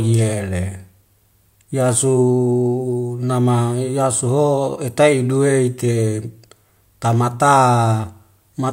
yele yasu uuuuu nama eyasuho etai duwei te tamata